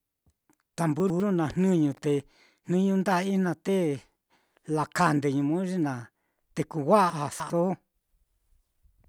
tamburru naá jnɨñu, te jnɨñu nda'ai naá te lakandeñu modo ye na teku wa'aso.